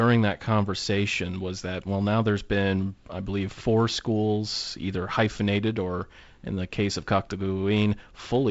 during that conversation was that, well, now there's been, I believe, four schools either hyphenated or, in the case of Kaxdigoowu Héen, fully